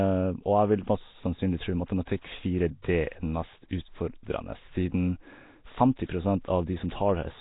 Og jeg vil mest sannsynlig tro Matematikk 4D er den mest utfordrende, siden femti prosent av de som tar det,